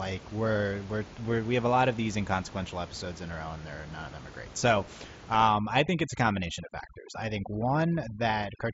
Like we're, we're we're we have a lot of these inconsequential episodes in a row, and they none of them are great. So, um, I think it's a combination of factors. I think one that Cartoon